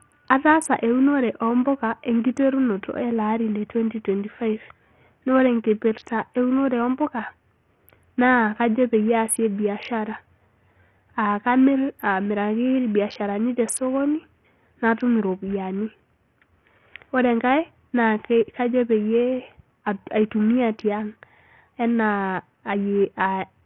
Ataasa eunore ompuka enkiterunoto eleari letwenty twenty five, naa ore enkipirta ompuka naa kajo peyie aasie biashara , aa kamir amiraki irbiasharani tesokoni natum , ore enkae naa kajo peyie aitumia tiang enaa